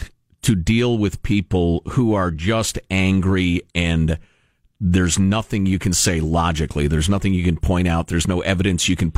to deal with people who are just angry and there's nothing you can say logically. There's nothing you can point out. There's no evidence you can